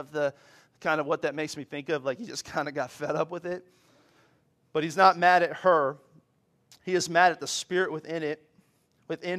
the kind of what that makes me think of. Like he just kind of got fed up with it. But he's not mad at her he is mad at the spirit within it, within